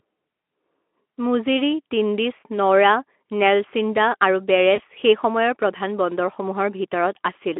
Muziris, Tyndis, Naura, Nelcynda আৰু Barace সেই সময়ৰ প্ৰধান বন্দৰসমূহৰ ভিতৰত আছিল।